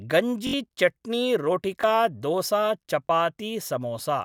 गञ्जि चट्नि रोटिका दोसा चपाति समोसा